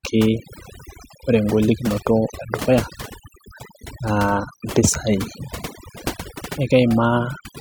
ore egolikinoto edukuya naa mpisai. ekeimaa